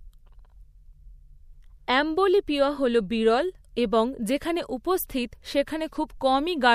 Amblyopia হল বিরল এবং যেখানে উপস্থিত, সেখানে খুব কমই গাঢ়।